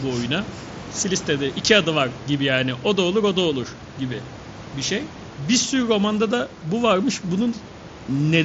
bu oyuna. Silistre'de iki adı var gibi yani o da olur o da olur gibi bir şey. Bir sürü romanda da bu varmış. Bunun nedeni